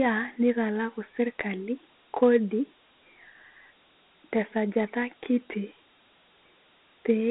nitalaku sirkali kodi tesajata kiti pee